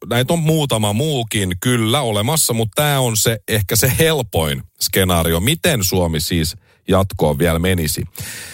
näitä on muutama muukin kyllä olemassa, mutta tämä on se ehkä se helpoin skenaario, miten Suomi siis jatkoon vielä menisi.